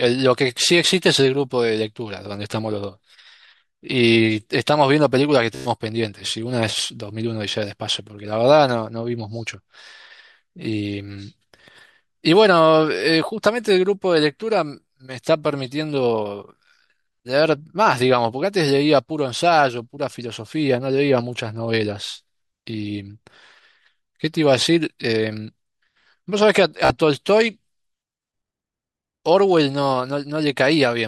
el- lo que sí existe es el grupo de lectura, donde estamos los dos. Y estamos viendo películas que tenemos pendientes. Y una es 2001 Odisea del Espacio, porque la verdad no, no vimos mucho. Y, y bueno, eh, justamente el grupo de lectura me está permitiendo... de ver más, digamos, porque antes leía puro ensayo, pura filosofía, no leía muchas novelas. ¿Y qué te iba a decir? Eh, vos sabés que a, Tolstoy Orwell no, no, no le caía bien,